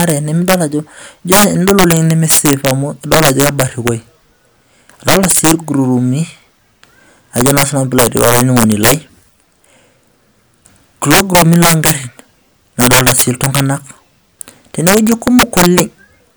enaare nemesafe amu idolta ajo kebarikoi adolta si irgururumi kulo kugururumi longarin nadolta si ltunganak teneweuji kumok oleng